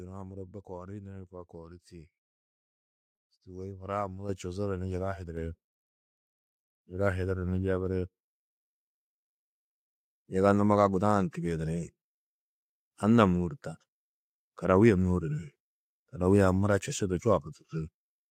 yuna-ã muro bu kohuri nirĩ koo di kohurî tîyi. Sûgoi hura-ã muro čuzuru ni yiga hidiri. Yiga hidiru ni yebiri. Yiga numaga guda-ã ni tigiidiri. Anna mûuru tar. Karawûye mûuru ni, karawûye-ã mura čusčundu čoopu tûrri.